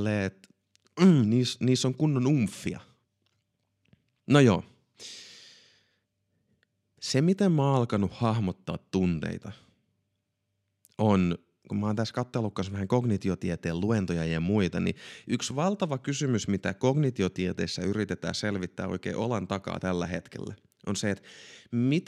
Silleen, että mm, niissä niis on kunnon umfia. No joo. Se, miten mä oon alkanut hahmottaa tunteita, on, kun mä oon tässä kattelukkaassa vähän kognitiotieteen luentoja ja muita, niin yksi valtava kysymys, mitä kognitiotieteessä yritetään selvittää oikein olan takaa tällä hetkellä, on se, että miten